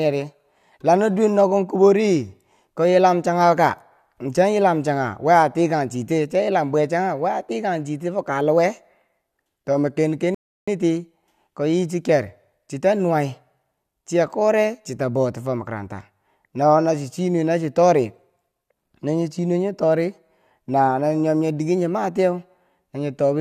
ri la no duwen no kom kubo ri, ko yilam changha ka? chiyan yilam changha we a tikang chi tiye? chian yilam bwe changha we atikang chii ti foh kaleweh? to mo ken keni tii, koyichi ker, chita nuwai chia kore, chita bou ti foh makaranta nawo nachi chii nuwe nachi too ri, no nyi chii nuwe nyi too ri na na nyi nyom nye diker nya matiyeu, na nyi too